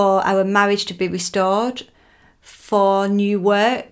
for our marriage to be restored, for new work,